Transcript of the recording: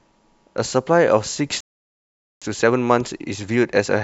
A supply of six to Seven months is viewed as A